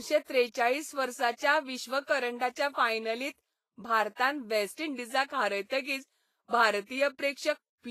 त्रेचाळीस वर्साच्या विश्वकरंडाच्या फायनलींत भारतान वेस्ट इंडिजाक हारयतकीच भारतीय प्रेक्षक